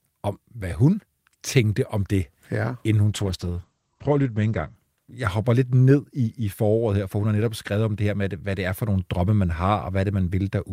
om, hvad hun tænkte om det, ja. inden hun tog afsted. Prøv at lytte med en gang jeg hopper lidt ned i, i foråret her, for hun har netop skrevet om det her med, hvad det er for nogle drømme, man har, og hvad det man vil